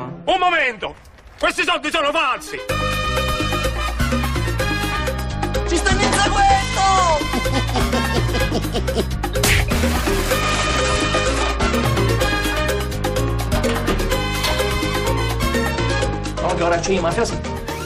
Un momento! Questi soldi sono falsi! ora c'è i mafiosi